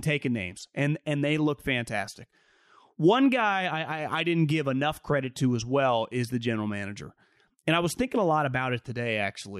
taking names, and and they look fantastic. One guy I, I, I didn't give enough credit to as well is the general manager, and I was thinking a lot about it today. Actually,